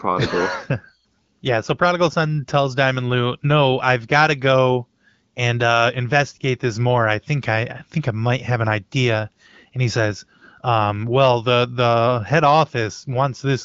Prodigal. yeah. So Prodigal Son tells Diamond Lou, no, I've got to go and uh, investigate this more. I think I, I think I might have an idea. And he says, um, well, the, the head office wants this